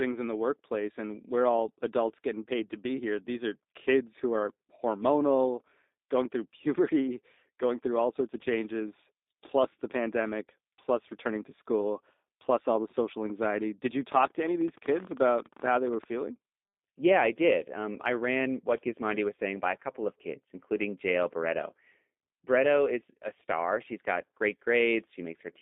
things in the workplace and we're all adults getting paid to be here. These are kids who are hormonal, going through puberty, going through all sorts of changes, plus the pandemic, plus returning to school plus all the social anxiety. Did you talk to any of these kids about how they were feeling? Yeah, I did. Um, I ran what Gismondi was saying by a couple of kids, including Jael Barreto. Bretto is a star. She's got great grades. She makes her